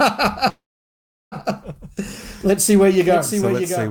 let's see where you go. So let's see what I can pull out of this.